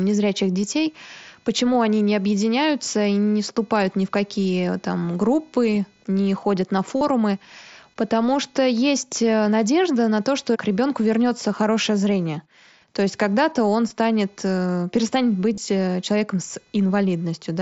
незрячих детей. Почему они не объединяются и не вступают ни в какие э, там группы, не ходят на форумы? Потому что есть э, надежда на то, что к ребенку вернется хорошее зрение. То есть когда-то он станет, перестанет быть человеком с инвалидностью,